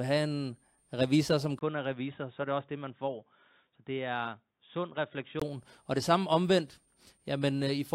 vil have en revisor, som kun er revisor, så er det også det, man får. Så det er sund refleksion. Og det samme omvendt, jamen øh, i